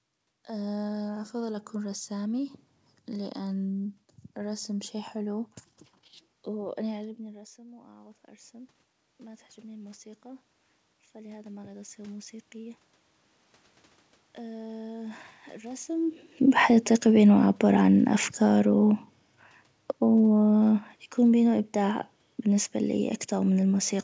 افضل اكون رسامي لان الرسم شي حلو وانا يعجبني الرسم واعغف ارسم ما تعجبني الموسيقى فلهذا ما اغيد اصيغ موسيقية الرسم ويحد يطيق يعبر بينو عن افكارو و يكون بينو ابداع بالنسبة لي اكثغ من الموسيقى